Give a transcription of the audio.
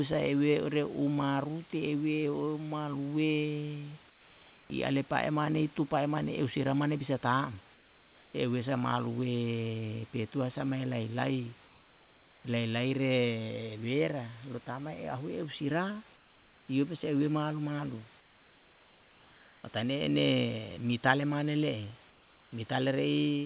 eusa ewe ore umarute ewe o malue i alepa'e mane i tupa'e mane eu sira mane bisa ta'm, i eu wesa malue petua sa mae lailai. lailai re wera lo tam mae e ahue eu sira i ope se euwe malu malu. pataene ne mitale mane le'e mitale re'i